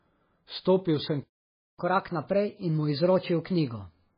Stopil sem korak naprej in mu izročil knjigo.